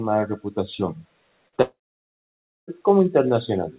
estimada reputación, como internacional.